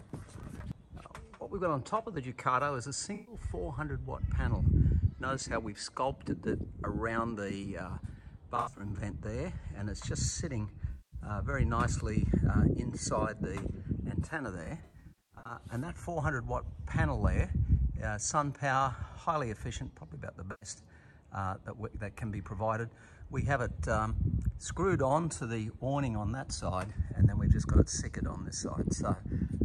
What we've got on top of the Ducato is a single 400 watt panel. Notice how we've sculpted it around the uh, bathroom vent there and it's just sitting uh, very nicely uh, inside the antenna there and that 400 watt panel there uh, sun power, highly efficient, probably about the best uh, that, that can be provided. We have it um, screwed on to the awning on that side and then we've just got it sickered on this side so